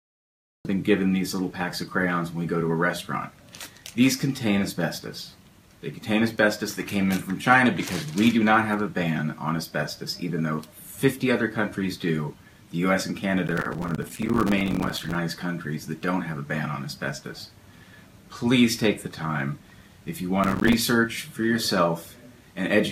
been given these little packs of crayons when we go to a restaurant. These contain asbestos. They contain asbestos that came in from China because we do not have a ban on asbestos, even though 50 other countries do the U.S. and Canada are one of the few remaining westernized countries that don't have a ban on asbestos. Please take the time if you want to research for yourself and